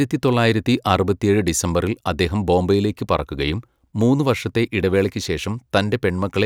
തൊള്ളായിരത്തി അറുപത്തിയേഴ് ഡിസംബറിൽ അദ്ദേഹം ബോംബെയിലേക്ക് പറക്കുകയും, മൂന്നു വർഷത്തെ ഇടവേളയ്ക്ക് ശേഷം, തൻ്റെ പെൺമക്കളെ